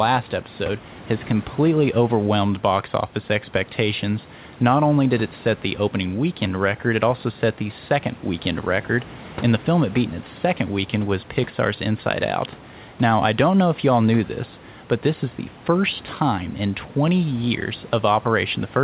last episode, has completely overwhelmed box office expectations. Not only did it set the opening weekend record, it also set the second weekend record. And the film it beat in its second weekend was Pixar's Inside Out. Now, I don't know if y'all knew this, but this is the first time in 20 years of operation, the first